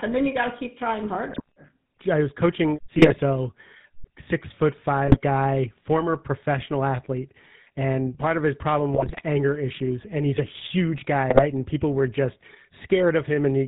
and then you got to keep trying harder. I was coaching CSO, six foot five guy, former professional athlete. And part of his problem was anger issues. And he's a huge guy, right? And people were just scared of him. And you,